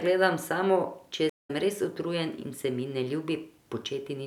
gledam samo, če sem res utrujen in se mi ne ljubi početi